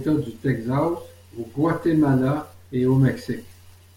du Texas, au Guatemala et au Mexique.